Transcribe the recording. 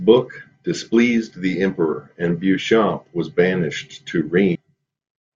book displeased the Emperor, and Beauchamp was banished to Rheims.